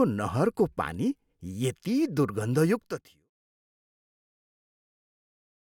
नहरको पानी यति दुर्घन्धयुक्त थियो कि मलाई त हुलुक्क माथि